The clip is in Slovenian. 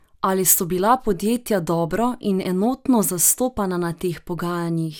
Ali so bila podjetja dobro in enotno zastopana na teh pogajanjih?